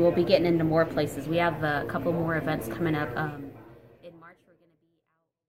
we'll be getting into more places. We have a couple more events coming up. Um, in March, we're going to be out